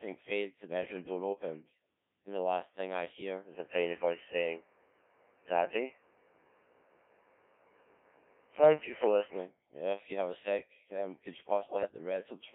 fades, the bedroom door opens, and the last thing I hear is a tiny voice saying, Daddy? Thank you for listening. If you have a sec, um, could you possibly hit the red subscribe